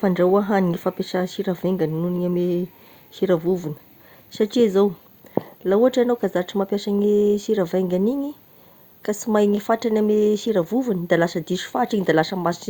fandrahoa hagniny ny fampiasa sira vaingany noho ny ame sira vovony, satria zao laha ohatry egnao ka zatra mampiasa gne sira vaingany igny ka sy mahay ny fatrany ame sira vovony, de lasa diso fatra igny, de lasa